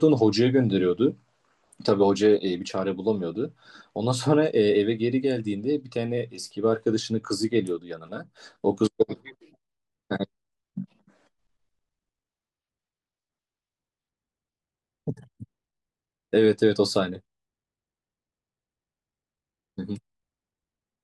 da onu hocaya gönderiyordu. Tabii hoca e, bir çare bulamıyordu. Ondan sonra e, eve geri geldiğinde bir tane eski bir arkadaşının kızı geliyordu yanına. O kız evet evet o sahne. Hı hı.